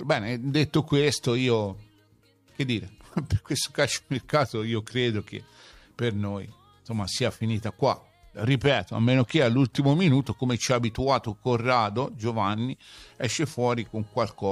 Bene, detto questo, io che dire? per questo calcio calciomercato io credo che per noi insomma, sia finita qua. Ripeto, a meno che all'ultimo minuto, come ci ha abituato Corrado Giovanni, esce fuori con qualcosa,